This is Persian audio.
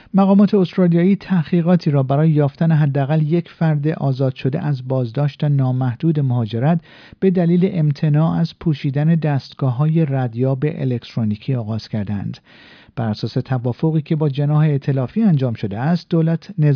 مقامات استرالیایی تحقیقاتی را برای یافتن حداقل یک فرد آزاد شده از بازداشت نامحدود مهاجرت به دلیل امتناع از پوشیدن دستگاه های ردیاب الکترونیکی آغاز کردند. بر اساس توافقی که با جناح اطلافی انجام شده است دولت